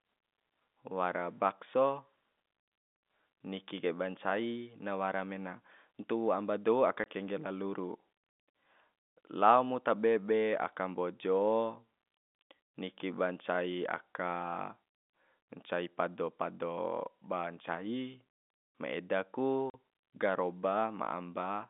wara bakso niki kaiba ncai na wara mena ntuwu amba dou aka kengge la luru lao mu tabe be aka mbojo niki ba ncai aka ncai pado pado ba ncai ma eda ku garoba ma amba